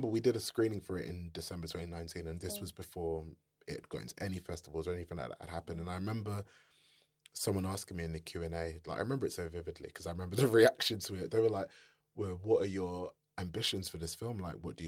we did a screening for it in December 2019, and this okay. was mm. before it got into any festivals or anything like that had happened. And I remember someone asking me in the Q and A, like I remember it so vividly because I remember the reaction to it. They were like, "Well, what are your ambitions for this film? Like, what do